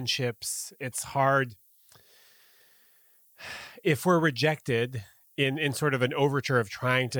friendships. It's hard if we're rejected in in sort of an overture of trying to